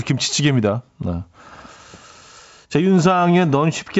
김치찌개입니다. 네. 자, 윤상의 넌 쉽게